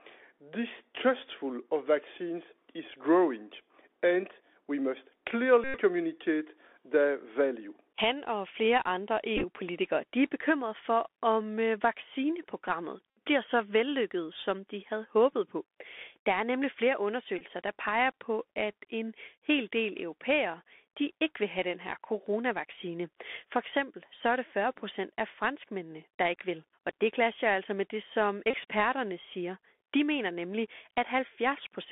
distrustful of vaccines is growing, and we must clearly communicate their value. Han og flere andre EU-politikere de er bekymret for, om øh, vaccineprogrammet bliver så vellykket, som de havde håbet på. Der er nemlig flere undersøgelser, der peger på, at en hel del europæere de ikke vil have den her coronavaccine. For eksempel så er det 40 procent af franskmændene, der ikke vil. Og det klasser altså med det, som eksperterne siger. De mener nemlig, at 70 procent